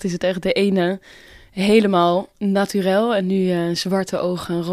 is het echt de ene helemaal naturel. En nu eh, zwarte ogen,